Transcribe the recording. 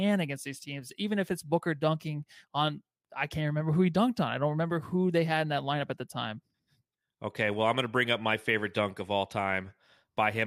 against these teams, even if it's Booker dunking on I can't remember who he dunked on. I don't remember who they had in that lineup at the time. Okay, well, I'm going to bring up my favorite dunk of all time by him.